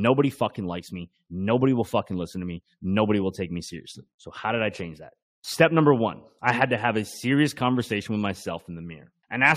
Nobody fucking likes me. Nobody will fucking listen to me. Nobody will take me seriously. So, how did I change that? Step number one I had to have a serious conversation with myself in the mirror and ask